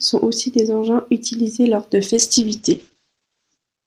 sont aussi des engins utilisés lors de festivités.